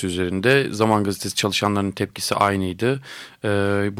üzerinde. Zaman Gazetesi çalışanlarının tepkisi aynıydı. E,